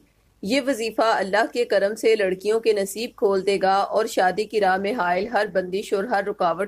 ये वजीफ़ा अल्लाह के करम से लड़कियों के नसीब खोल देगा और शादी की राह में हायल हर बंदिश और हर रुकावट